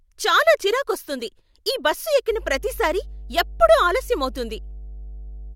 చాలా చిరాకొస్తుంది! ఈ బస్సు ఎక్కిన ప్రతిసారీ, ఎప్పుడూ ఆలస్యం అవుతుంది.